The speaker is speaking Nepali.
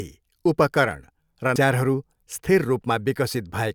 उपकरण र विचारहरू स्थिर रूपमा विकसित भएका